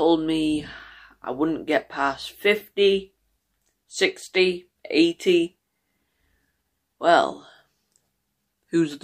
told me I wouldn't get past 50, 60, 80, well, who's the